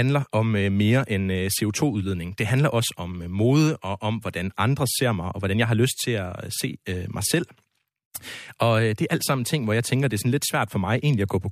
om øh, mere end øh, CO2-udledning. Det handler også om øh, mode og om, hvordan andre ser mig, og hvordan jeg har lyst til at øh, se øh, mig selv. Og øh, det er alt sammen ting, hvor jeg tænker, det er sådan lidt svært for mig egentlig at gå på